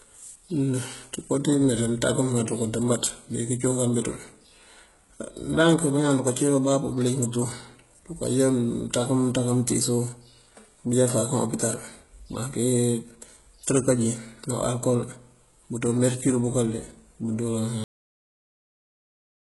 Ţënko ţí meenţí uncí mëënţáankin bineţël ţënko dëmbaţ, dink cúunkaŋbi ţël. Ndank bañaan duka cí bababú bëliyëng tú. Ajá mëënţákëm mëënţákëm mëëntíisú biyáfá opital má keetër kánjin dí alëkol búţú merëkur bëkël dí